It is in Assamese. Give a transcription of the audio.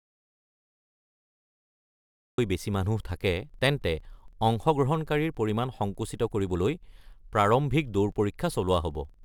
যদি বেছি মানুহ থাকে তেন্তে অংশগ্ৰহণকাৰীৰ পৰিমাণ সংকুচিত কৰিবলৈ প্ৰাৰম্ভিক দৌৰ পৰীক্ষা চলোৱা হ’ব।